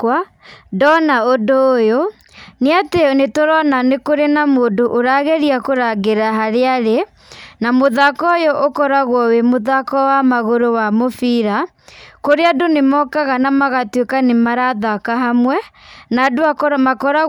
ndona ũndũ ũyũ, nĩ atĩ nĩ tũrona nĩkũrĩ na mũndũ arageria kũrangĩra harĩa arĩ, na mũthako ũyũ ũkoragwo wĩ mũthako wa magũrũ wa mũbira, kũrĩa andũ nĩ mokaga na magatuĩka nĩ marathaka hamwe, na andũ makoragwo